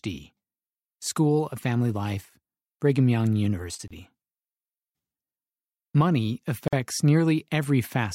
School of Family Life, Brigham Young University. Money affects nearly every facet